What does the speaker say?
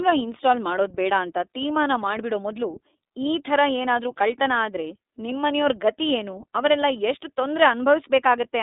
install ಮಾಡೋದ್ಬೇಡ ಅಂತ ತೀರ್ಮಾನ ಮಾಡ್ಬಿಡೋ ಮೊದ್ಲು ಈ ಥರ ಏನಾದ್ರೂ ಕಳ್ತನ ಆದ್ರೆ ನಿಮ್ಮನೆಯೋರ್‌ ಗತಿ ಏನು, ಅವ್ರೆಲ್ಲ ಎಷ್ಟ್‌ ತೊಂದ್ರೆ ಅನುಭವಿಸ್ಬೇಕಾಗತ್ತೆ